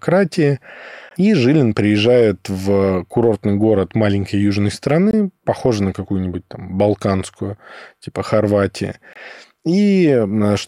демократии. И Жилин приезжает в курортный город маленькой южной страны, похоже на какую-нибудь там балканскую, типа Хорватии. И э, что